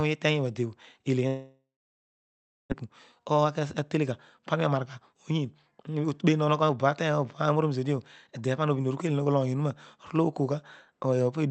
awony itery gha roadebho eleha obho epu or talelegha parol olharigha oyiin otubeh obobho areororai zodiobho edebho pael obho orughe oghol o ny ohuroa oral okogha opo